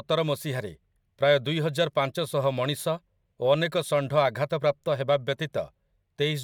ମସିହାରେ, ପ୍ରାୟ ଦୁଇହଜାରପାଞ୍ଚଶହ ମଣିଷ ଓ ଅନେକ ଷଣ୍ଢ ଆଘାତପ୍ରାପ୍ତ ହେବା ବ୍ୟତୀତ ତେଇଶ